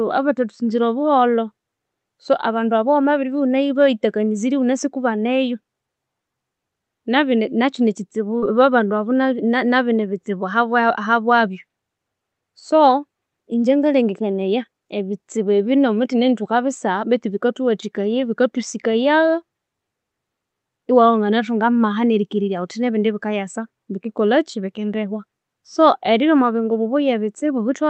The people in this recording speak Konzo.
abathethusinzira obuholho so abandu abu wamabiribya ighunebiyithakanizirye ighunasi kubaneyo nabune nabyu nibitsibu ahawabyo, so ingye ngalhengekanaya ebitsibu ebi no mukine indi thukabisagha bethu bikathuwathikaya, bikathusikaya iwabya wanginathunga amaha ghuthi nebindi ebikasa bikakolhaki bikindihwa so eribya omwa buyingo bubuya lhitholhere